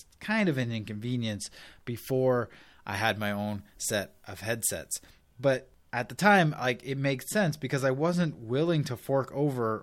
kind of an inconvenience before I had my own set of headsets. But at the time like it makes sense because i wasn't willing to fork over